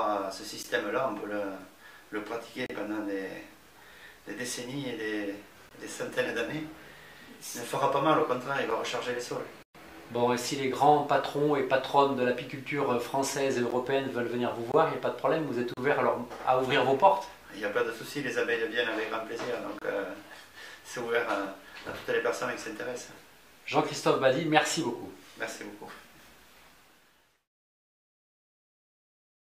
pourra, ce système-là, on peut le pratiquer pendant des, des décennies et des, centaines d'années, ne fera pas mal, au contraire, il va recharger les sols. Bon, et si les grands patrons et patronnes de l'apiculture française et européenne veulent venir vous voir, il n'y a pas de problème, vous êtes ouvert à ouvrir vos portes Il n'y a pas de souci, les abeilles viennent avec grand plaisir, donc euh, c'est ouvert à toutes les personnes qui s'intéressent. Jean-Christophe Badi, merci beaucoup. Merci beaucoup.